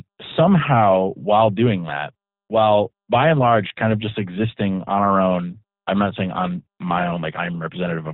somehow, while doing that, while by and large kind of just existing on our own, I'm not saying on my own, like I'm representative of